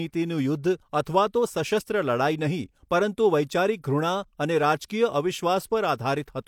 કુટનીતિનું યુદ્ધ અથવા તો સશસ્ત્ર લડાઈ નહીં પરંતુ વૈચારિક ધૃણા અને રાજકીય અવિશ્વાસ પર આધારિત હતું.